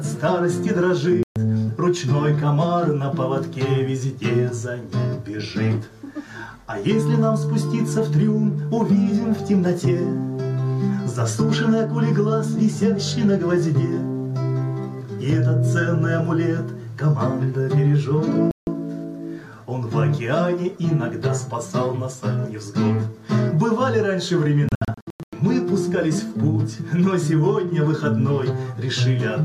старости дрожит, Ручной комар на поводке везде за ним бежит. А если нам спуститься в трюм, увидим в темноте Засушенный акулий глаз, висящий на гвозде. И этот ценный амулет команда бережет. Он в океане иногда спасал нас от невзгод. Бывали раньше времена, и мы пускались в путь, но сегодня выходной решили